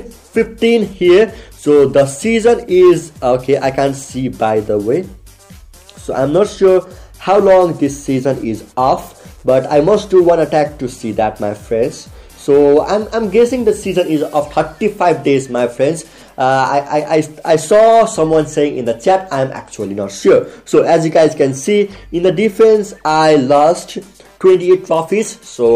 715 here so the season is okay i can't see by the way so i'm not sure how long this season is off but i must do one attack to see that my friends so I'm, I'm guessing the season is of 35 days my friends uh, I, I, I, I saw someone saying in the chat I'm actually not sure so as you guys can see in the defense I lost 28 trophies so